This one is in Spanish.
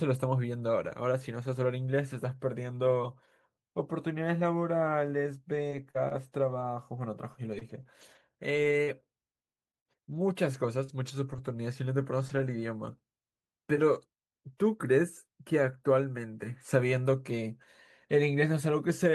lo estamos viendo ahora. Ahora, si no sabes hablar inglés, estás perdiendo oportunidades laborales, becas, trabajos, bueno, trabajos, y lo dije. Eh, muchas cosas, muchas oportunidades y no de conocer el idioma. Pero, ¿tú crees que actualmente, sabiendo que el inglés no es algo que se